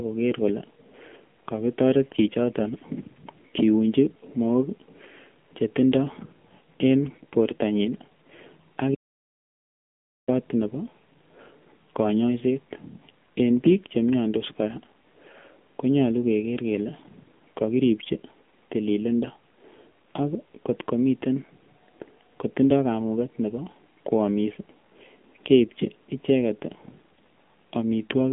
koger kole kakitoret chichoton kiunji Mook Chetindoi en bortanyin ak kot nebo kanyaiset en bik Che miandos kora konyolu keger kele kakiribchi tililindo ak kot komiten kotindoi kamuget nebo koamis keibchi icheget amitwogik